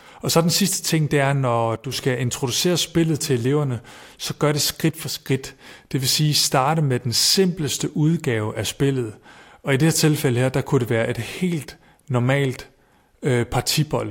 Og så den sidste ting, det er, når du skal introducere spillet til eleverne, så gør det skridt for skridt. Det vil sige, starte med den simpleste udgave af spillet. Og i det her tilfælde her, der kunne det være et helt normalt øh, partibold,